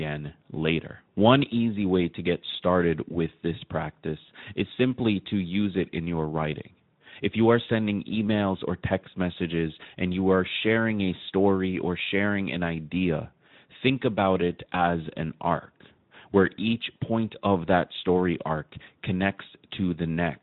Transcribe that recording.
again later. One easy way to get started with this practice is simply to use it in your writing. If you are sending emails or text messages and you are sharing a story or sharing an idea, think about it as an arc where each point of that story arc connects to the next,